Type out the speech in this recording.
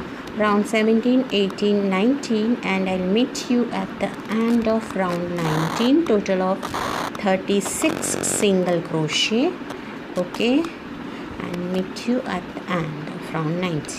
round 17 18 19 and I'll meet you at the end of round 19 total of 36 single crochet okay and meet you at the end of round